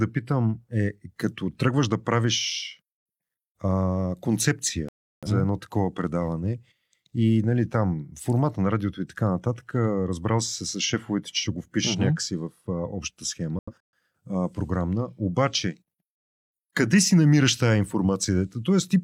да питам е, като тръгваш да правиш а, концепция за едно такова предаване, и нали, там формата на радиото и така нататък, разбрал се с шефовете, че ще го впишеш uh-huh. някакси в а, общата схема а, програмна. Обаче, къде си намираш тази информация? Тоест ти